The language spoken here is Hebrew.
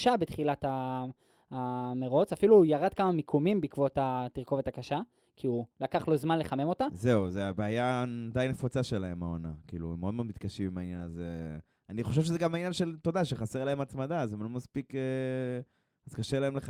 בתחילת המרוץ, אפילו הוא ירד כמה מיקומים בעקבות התרכובת הקשה, כי הוא לקח לו זמן לחמם אותה. זהו, זה הבעיה די נפוצה שלהם העונה, כאילו, הם מאוד מאוד מתקשים עם העניין הזה. אני חושב שזה גם העניין של, אתה יודע, שחסר להם הצמדה, אז הם לא מספיק... אה... אז קשה להם לחיים